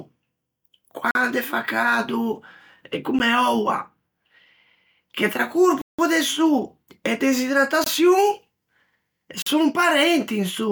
quande fa cado comme oua, che tra corpo de sô e desitradatçion, son parenti insomma.